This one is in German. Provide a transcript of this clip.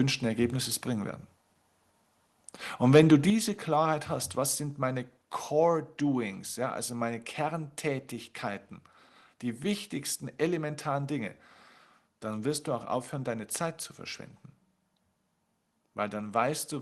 gewünschten Ergebnisses bringen werden? Und wenn du diese Klarheit hast, was sind meine Core Doings, ja, also meine Kerntätigkeiten, die wichtigsten elementaren Dinge, dann wirst du auch aufhören, deine Zeit zu verschwenden. Weil dann weißt du,